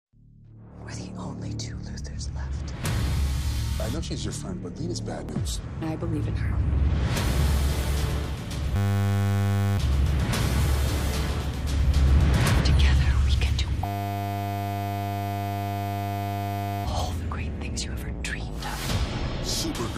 two Luthors left. I know she's your friend, but Lena's bad news. I believe in her. Together, we can do all the great things you ever dreamed of. Supergirl.